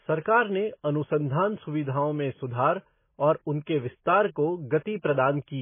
सरकार ने अनुसंधान सुविधओं में सुधार और उनके विस्तार को गति प्रदान की